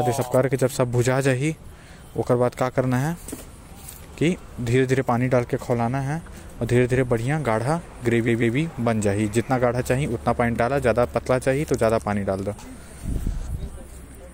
पका।